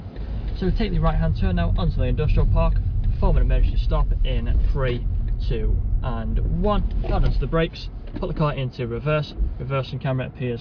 So take the right hand turn now onto the industrial park, perform an emergency stop in three, two and one. Down onto the brakes, put the car into reverse, reversing camera appears